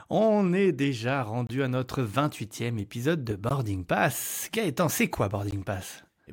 On est déjà rendu à notre 28e épisode de Boarding Pass. Gaëtan, c'est quoi Boarding Pass eh